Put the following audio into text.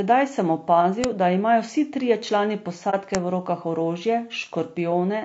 tedaj sem opazil, da imajo vsi trije člani posadke v rokah orožje, škorpijone,